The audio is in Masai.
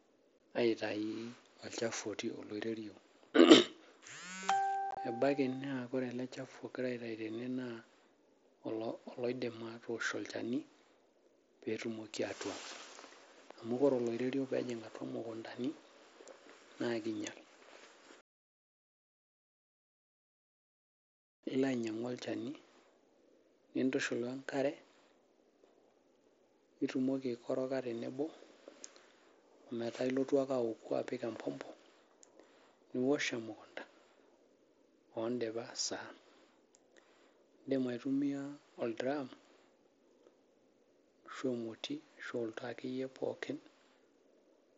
aitayu olchafu otii olairerio. Ebaki naa ore ele chafu ogirai aitayu tene naa oloidim atosh olchani petumoki atua. Amu ore olairerio pejing' atua mukuntani naa kinyal. Ilo ainyang'u olchani nintushul wee nkare nitumoki aii koroga tenebo omeeta illtu ake aoku apik empompo niwosh emukunta odipa saa. Idim aitumia ildiram ashu emoti ashu oltoo akeyie pookin